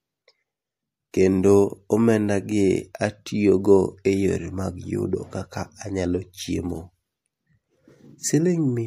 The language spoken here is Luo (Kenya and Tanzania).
Kendo omendagi atiyogo e yore mag yudo kaka anyalo chiemo. Siling